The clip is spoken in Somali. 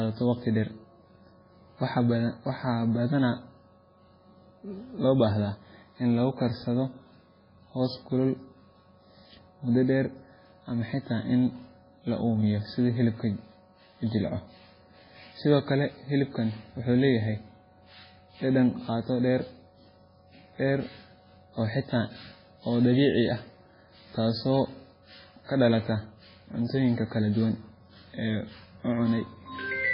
qaadato waqti dheer. Waxaa badanaa loo baahdaa in lagu karsado hoos kulul muddo dheer ama xitaa in la uumiye si hilibku u jilco. Sidoo kale, hilibkani wuxuu leeyahay dhadhan qoto dheer oo dabiici ah, taasoo ka dhalata cuntooyinka kala duwan ee uu cunay .